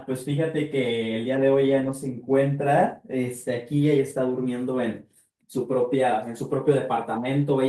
pues fíjate que el día de hoy ya no se encuentra, este, aquí ella está durmiendo en su propia, en su propio departamento,